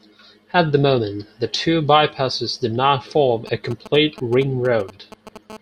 At the moment, the two bypasses do not form a complete ring road.